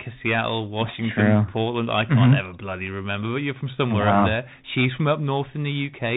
Seattle, Washington, Portland. I can't mm-hmm. ever bloody remember, but you're from somewhere wow. up there. She's from up north in the UK.